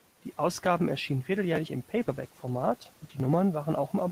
Die Ausgaben erschienen vierteljährlich im Paperback-Format, die Nummern waren auch im